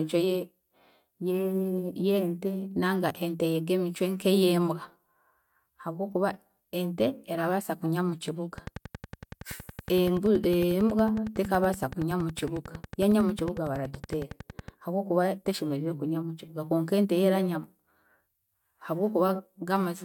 emicwe ye- ye- y'ente nanga ente eyege emicwe nk'eyembwa habw'okuba ente erabaasa kunia mukibuga, embu embwa tekaabaasa kunia mukibuga, yaania mukibuga baragiteera habw'okuba teshemeriire kunia mukibuga konka ente yo eraniamu habw'okuba go amazi